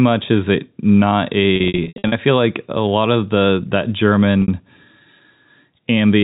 much is it not a and i feel like a lot of the that german ambient